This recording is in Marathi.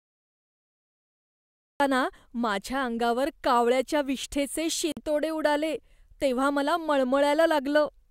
चालवताना माझ्या अंगावर कावळ्याच्या विष्ठेचे शिंतोडे उडाले तेव्हा मला मळमळायला लागलं.